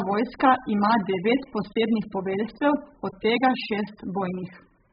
vojska ima devet posebnih poveljstev, od tega šest bojnih.